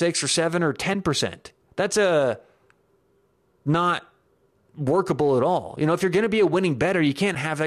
six or seven or 10%. That's a uh, not workable at all. You know, if you're going to be a winning better, you can't have